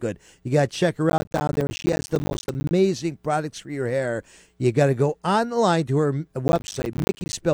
good. You got to check her out down there, and she has the most amazing products for your hair. You got to go online to her website, Mickey spelled